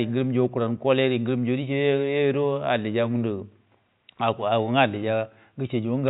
tilan kuran kole yu au au nga alliya g gele ge cauyu